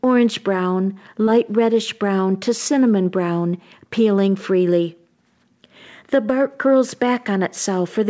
orange brown, light reddish brown to cinnamon brown, peeling freely. The bark curls back on itself for